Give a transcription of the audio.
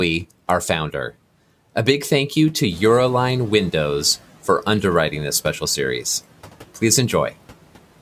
Ingui, our founder. A big thank you to Euroline Windows for underwriting this special series. Please enjoy.